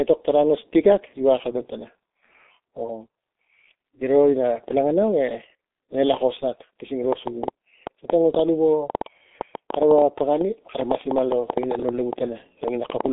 eok tarak anos e tigak riga veko kalapang tana. Giro ina palangan au e ne lakos nak pising ro sumi tang ot wo nak kara veko paga ani, kara mas ima lo liu ina non lavu tara, tang ina kapul